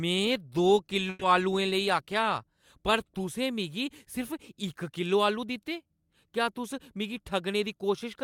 में दो किलो आलुएं लेई आखेआ हा पर तुसें मिगी सिर्फ इक किलो आलू दित्ते! क्या तुस मिगी ठग्गने दी कोशश